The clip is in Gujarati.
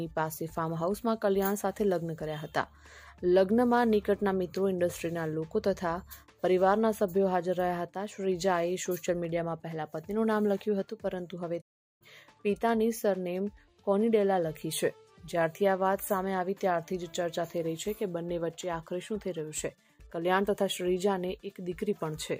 પાસે ફાર્મ હાઉસમાં કલ્યાણ સાથે લગ્ન કર્યા હતા લગ્નમાં નિકટના મિત્રો ઇન્ડસ્ટ્રીના લોકો તથા પરિવારના સભ્યો હાજર રહ્યા હતા શ્રીજાએ સોશિયલ મીડિયામાં પહેલા પતિનું નામ લખ્યું હતું પરંતુ હવે પિતાની સરનેમ કોનીડેલા લખી છે જ્યારથી આ વાત સામે આવી ત્યારથી જ ચર્ચા થઈ રહી છે કે બંને વચ્ચે આખરે શું થઈ રહ્યું છે કલ્યાણ તથા શ્રીજાને એક દીકરી પણ છે